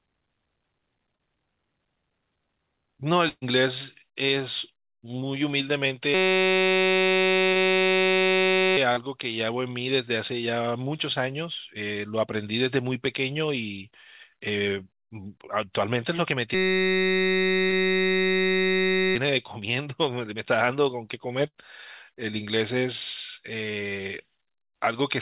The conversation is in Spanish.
No, el inglés es muy humildemente algo que llevo en mí desde hace ya muchos años. eh, lo aprendí desde muy pequeño y eh, m- actualmente es lo que me tiene de comiendo, me me está dando con qué comer. El inglés es, eh, algo que